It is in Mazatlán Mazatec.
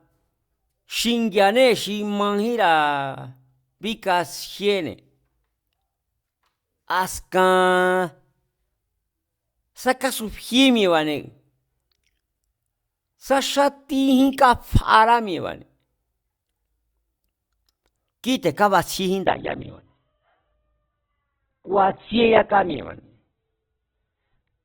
xingi̱a̱anée̱ xi majínra̱ bíkatsjíéne̱, askan sá kasufíe mi̱e̱ba̱ne̱ sa xátíjín kafará mi̱e̱ba̱ne̱, kíte̱ kabatsjíéjín ndayá mi̱e̱ba̱ne̱ ku̱a̱tsie yaka mi̱e̱ba̱ne̱,